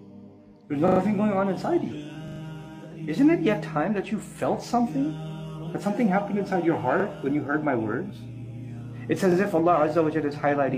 There's nothing going on inside you. Isn't it yet time that you felt something? That something happened inside your heart when you heard my words? It's as if Allah Azza wa is highlighting